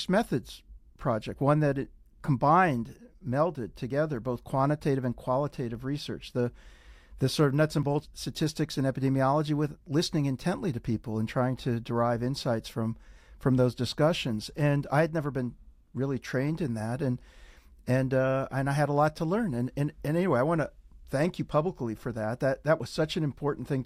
methods project, one that it combined, melded together both quantitative and qualitative research. The the sort of nuts and bolts statistics and epidemiology with listening intently to people and trying to derive insights from from those discussions. And I had never been really trained in that, and and uh, and I had a lot to learn. And and, and anyway, I want to thank you publicly for that. That that was such an important thing